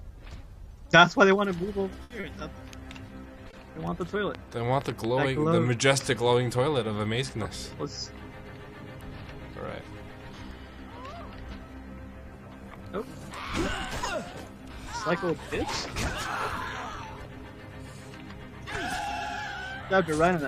That's why they want to move over here. That's, they want the toilet. They want the glowing, glow. the majestic glowing toilet of amazingness. Let's... All right. Nope. Oh. Cycle bitch. Stabbed it right in the